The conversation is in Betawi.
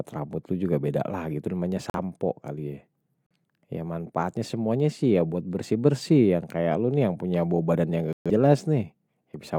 rambut lo juga beda lah. Tuh namanya sampo kali ya. Manpatnya semuanya sih, buat bersih-bersih. Yang kayak lo nih, yang punya badan yang nggak jelas nih. Ya bisa